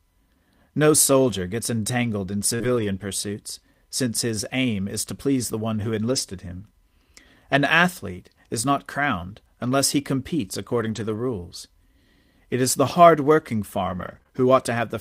No soldier gets entangled in civilian pursuits, since his aim is to please the one who enlisted him. An athlete is not crowned unless he competes according to the rules. It is the hard working farmer who ought to have the